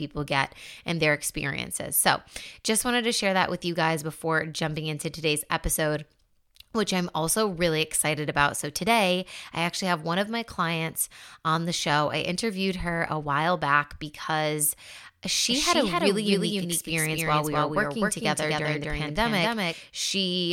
people get and their experiences. So, just wanted to share that with you guys before jumping into today's episode which I'm also really excited about. So today, I actually have one of my clients on the show. I interviewed her a while back because she had a really unique experience while we were working together during the pandemic. She